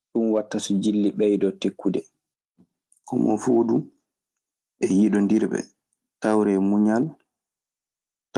ɗun waɗta so jilli ɓeydoo tekkude. Homo fuu du e yiɗondirɓe. Tawree muñal,